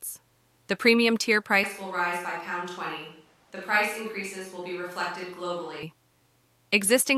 The premium tier price will rise by £20. The price increases will be reflected globally. Existing